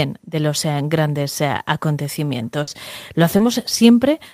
de los eh, grandes acontecimientos. Lo hacemos siempre